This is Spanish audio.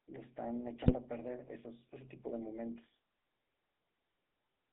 lo están echando a perder esos, ese tipo de momentos,